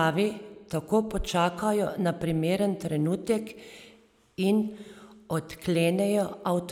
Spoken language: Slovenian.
tako počakajo na primeren trenutek in odklenejo